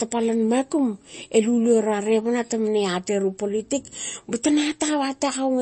tapalan makum elelu era tapalan rebna temne yatieru politik, btena hata